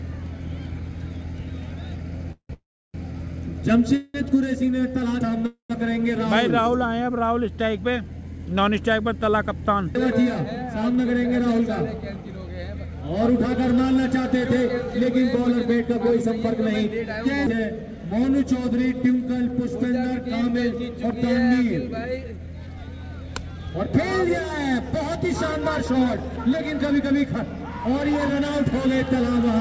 जमशेद कुरैसी ने तला सामना करेंगे राहुल भाई राहुल आए अब राहुल स्ट्राइक पे नॉन स्ट्राइक पर तला कप्तान सामना करेंगे राहुल का और उठाकर मारना चाहते थे लेकिन बॉलर बैट का कोई संपर्क नहीं मोनू चौधरी ट्विंकल पुष्पेंद्र कामिल और तनवीर और फेल गया है बहुत ही शानदार शॉट लेकिन कभी कभी खर... और ये रनआउट हो गए तला वहां